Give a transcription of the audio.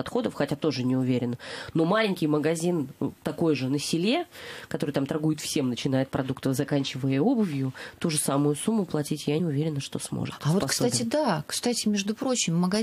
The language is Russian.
отходов, хотя тоже не уверен. Но маленький магазин э, такой же на селе, который там торгует всем, начиная от продуктов, заканчивая обувью, ту же самую сумму платить я не уверена, что сможет. А способен. вот, кстати, да. Кстати, между прочим, магазины